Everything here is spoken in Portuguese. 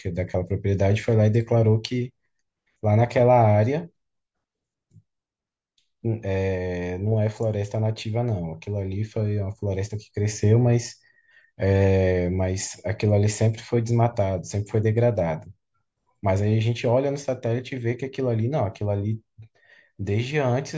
daquela propriedade, foi lá e declarou que lá naquela área hum, é, não é floresta nativa, não. Aquilo ali foi uma floresta que cresceu, mas É, mas aquilo ali sempre foi desmatado, sempre foi degradado. Mas aí a gente olha no satélite e vê que aquilo ali, não, aquilo ali, desde antes,